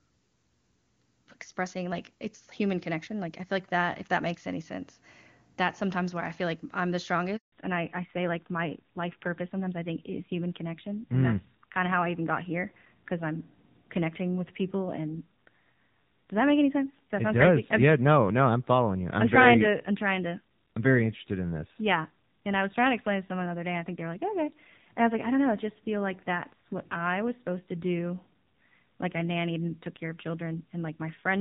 expressing like it's human connection. Like I feel like that if that makes any sense. That's sometimes where I feel like I'm the strongest. And I, I say like my life purpose sometimes I think is human connection. And mm. that's kind of how I even got here because I'm connecting with people and does that make any sense? Does that sound crazy? yeah, no, no, I'm following you. I'm, I'm trying very, to I'm trying to I'm very interested in this. Yeah. And I was trying to explain to someone the other day, and I think they were like, okay. And I was like, I don't know, I just feel like that's what I was supposed to do like I nannied and took care of children, and like my friendships